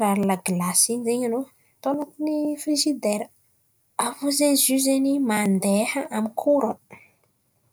ranon̈y laglasy in̈y zen̈y an̈ao atao an̈atin̈y frizidera. Avô zen̈y zio zen̈y mandeha amy ny koron